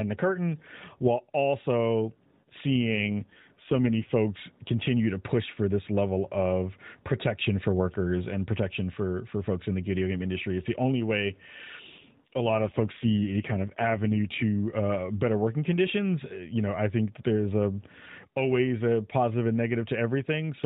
the curtain while also seeing so many folks continue to push for this level of protection for workers and protection for for folks in the video game industry. It's the only way a lot of folks see a kind of avenue to uh, better working conditions. You know, I think there's a always a positive and negative to everything. So